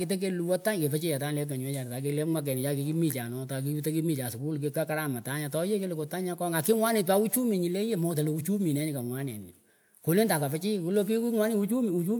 kitekeh luwah tany kipichiy atanyeh le kany wechara atohkile mwakenih kimechanah tah kitah kimichah skull kitako korom atanyuh toyeh kilukuh tany akogha akingwanit pat uchumi nyileh yeh mongitenyeh leh uchumi nenyih kangwanit kdendah kapichiy lah kingwanit uchumi uchumi